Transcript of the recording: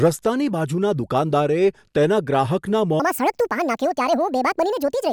રસ્તાની બાજુના દુકાનદારે તેના ગ્રાહકના મોંમાં સળગતું પાન નાખ્યું ત્યારે હું બેબાક બનીને જોતી જ રહી.